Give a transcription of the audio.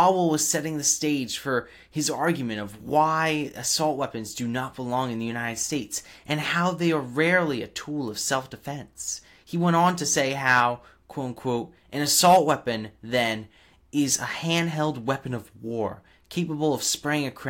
Swalwell was setting the stage for his argument of why assault weapons do not belong in the United States and how they are rarely a tool of self defense. He went on to say how, quote unquote, an assault weapon then is a handheld weapon of war capable of spraying a